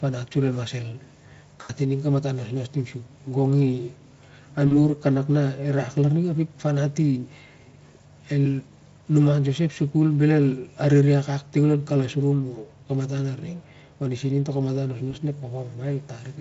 parat sur el mas gat i ning kamatan nosnos ting sup gong i anmur kanak na el rak larning ap ip farat i el human soi sa ep sikul bel oil arere akak ting an sikul o kamatan larning on i sa ining toh kamatan nos nos na ep papa mama el tar i